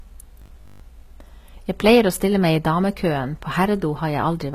Jeg pleier å stille meg i damekøen, på herredo har jeg aldri